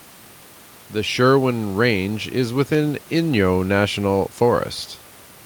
The Sherwin Range is within Inyo National Forest.